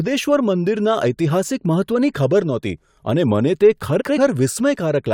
બૃહદેશ્વર મંદિરના ઐતિહાસિક મહત્ત્વની ખબર નહોતી અને મને તે ખરેખર વિસ્મયકારક